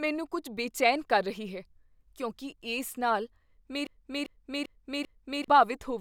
ਮੈਨੂੰ ਕੁੱਝ ਬੇਚੈਨ ਕਰ ਰਹੀ ਹੈ ਕਿਉਂਕਿ ਇਸ ਨਾਲ ਮੇਰੀ ਪ੍ਰਭਾਵਿਤ